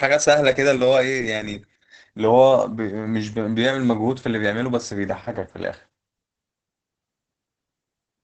حاجات سهله كده اللي هو ايه يعني اللي هو بي مش بي- بيعمل مجهود في اللي بيعمله بس بيضحكك في الاخر